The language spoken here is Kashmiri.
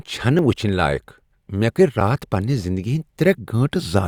چھنہٕ وچھنۍ لایق مےٚ کٔرۍ راتھ پننہ زندگی ہٕندۍ ترے گٲنٛٹہٕ ضایہِ